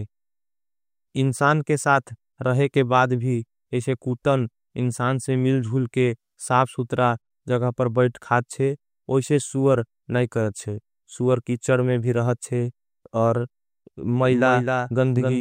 इंसान के साथ रहे के बाद भी इसे कुतन इंसान से मिल जुल। के साप्सुत्रा जगा पर बैट खात छे और इसे सूवर नहीं करत। छे सूवर कीचड में भी रहत छे और मैला गंदिगी